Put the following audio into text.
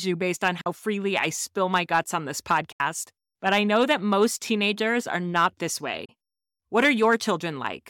you based on how freely I spill my guts on this podcast, but I know that most teenagers are not this way. What are your children like?